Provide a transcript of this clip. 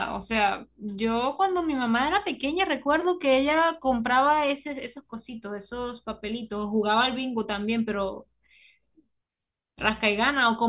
o sea, yo cuando mi mamá era pequeña recuerdo que ella compraba ese- esos cositos, esos papelitos, jugaba al bingo también, pero rasca y gana, o